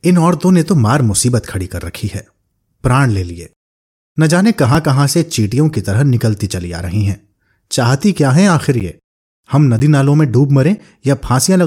इन औरतों ने तो मार मुसीबत खड़ी कर रखी है प्राण ले लिए न जाने कहां कहां से चीटियों की तरह निकलती चली आ रही हैं चाहती क्या है आखिर ये हम नदी नालों में डूब मरें या फांसियां